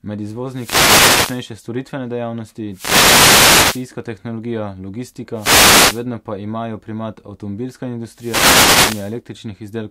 Med izvozniki so vse močnejše storitvene dejavnosti, tudi informacijska tehnologija, logistika, še vedno pa imajo primat avtomobilska industrija, proizvodnja električnih izdelkov